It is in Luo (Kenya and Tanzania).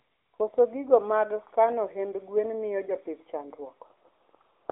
Koso gigo mag kano hiemb gwen miyo jopith chandruok